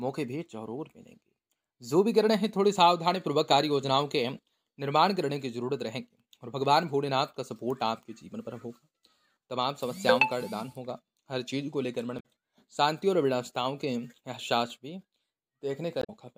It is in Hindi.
मौके भी जरूर मिलेंगे जो भी करने हैं थोड़ी सावधानी पूर्वक कार्य योजनाओं के निर्माण करने की जरूरत रहेगी और भगवान भोलेनाथ का सपोर्ट आपके जीवन पर होगा तमाम समस्याओं का निदान होगा हर चीज़ को लेकर मन शांति और विलासताओं के एहसास भी देखने का मौका